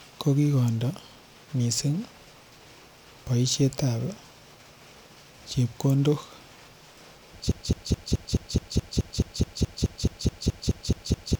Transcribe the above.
ko ki kondo mising boisiet ab chepkondok